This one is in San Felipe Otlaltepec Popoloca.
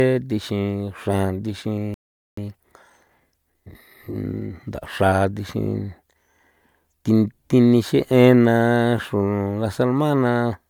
thixin xran thixin ndaxra thixin thi thi nixe'e na xro las armanas